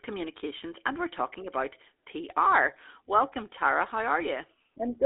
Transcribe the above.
Communications, and we're talking about PR. Welcome, Tara. How are you? I'm good,